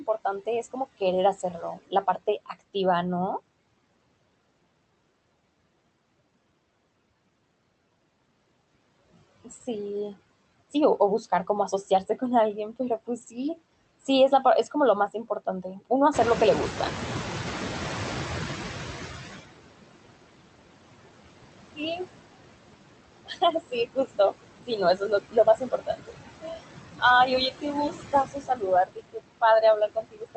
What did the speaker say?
importante es como querer hacerlo, la parte activa, ¿no? Sí, sí, o, o buscar como asociarse con alguien, pero pues sí, sí, es la, par- es como lo más importante, uno hacer lo que le gusta. Sí, Sí, justo. Sí, no, eso es lo, lo más importante. Ay, oye, qué gustazo saludarte y qué padre hablar contigo este ratito,